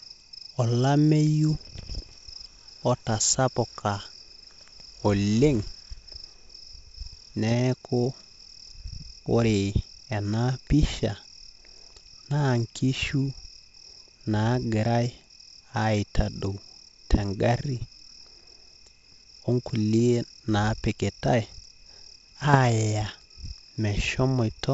Olameyu otasapuka oleng, neeku ore enapisha, nankishu nagirai aitadou tegarri, onkulie napikitai, aya meshomoito